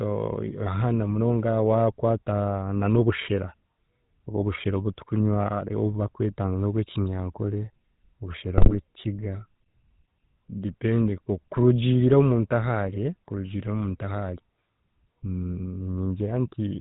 aha namunonga waakwata na n'obushera obushera obutukunywa obubakweta ngu n'obw'ekinyankore, obushera obw'ekikiga depending kurugiirira omuntu ahaari kurugiirira omuntu ahaari ningira nti